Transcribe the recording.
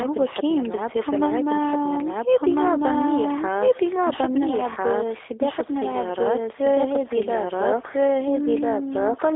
هو كيم بالزيف اللعاب نحب نلعبهم اما هذه لعبه مليحه نحب نلعب سباق السيارات هذه لعبه